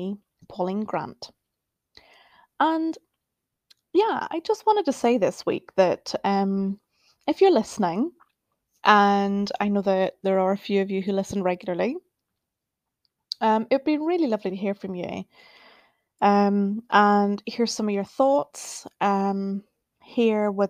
Pauline Grant. And yeah, I just wanted to say this week that um, if you're listening, and I know that there are a few of you who listen regularly, um, it'd be really lovely to hear from you um, and hear some of your thoughts, um, hear